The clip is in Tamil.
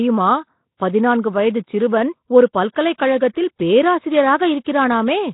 தெரியுமா, பதினான்கு வயதுச் சிறுவன், ஒரு பல்கலைக் கழகத்தில் பேராசிரியராக இருக்கிறானாமே...